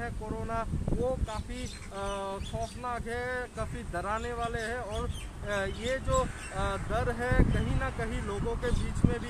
है कोरोना वो काफ़ी खौफनाक है काफ़ी डराने वाले हैं और ये जो डर है कहीं ना कहीं लोगों के बीच में भी